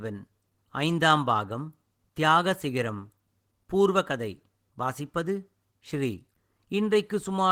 ஐந்தாம் பாகம் தியாக சிகரம் பூர்வகதை வாசிப்பது ஸ்ரீ இன்றைக்கு சுமார்